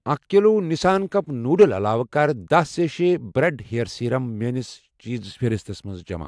اَکھ kilo Nissin cup noodle علاو کَر دہ سیشے بِرؠڈ ہیر سِرم میٲنِس چیٖزٕ فہرستس منٛز جمع